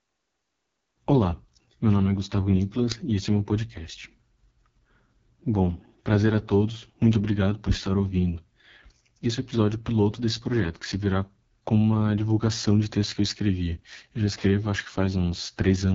Olá, meu nome é Gustavo Nicolas e esse é meu podcast. Bom, prazer a todos, muito obrigado por estar ouvindo. Esse é o episódio piloto desse projeto, que se virá como uma divulgação de texto que eu escrevia. Eu já escrevo acho que faz uns três